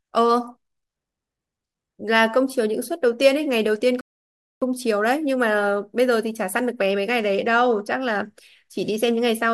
Ờ, là công chiếu những suất đầu tiên ấy, ngày đầu tiên công chiếu đấy, nhưng mà bây giờ thì chả săn được vé mấy ngày đấy đâu, chắc là chỉ đi xem những ngày sau